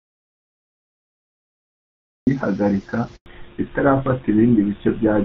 kuyihagarika itarafata ibindi bice bya